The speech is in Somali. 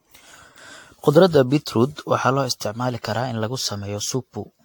Khudradda beetroot waxaa loo isticmaali karaa in lagu sameeyo supu.